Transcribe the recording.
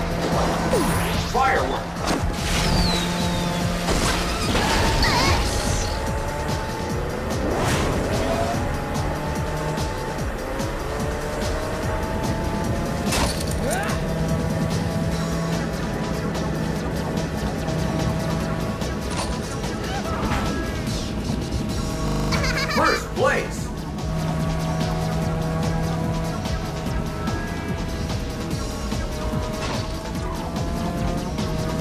first place.